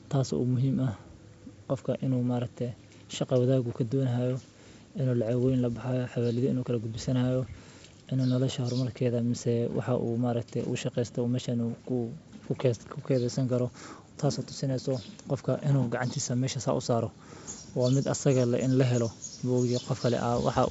taas u muhiima ah. Qofka inuu maareen shaqo wadaagu ka duwan haayo. Inuu la cawimo laba xubnooda. Xabaalidda anigu kala gudbisan haayo in nolosha horumarkeeda. Mise, waxa uu maar ayeey u shaqeystay, uu mashan ku keedsan karo. Taasina soo qofka inuu gacantisa meesha sa u saaro. Waa mid asagga la in la helo buug iyo qof kale waxa